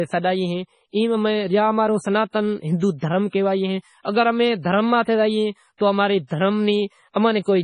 کہ اے تاں رو سوکرو اہے ای ناں بھنڑانڑو ضرور اے۔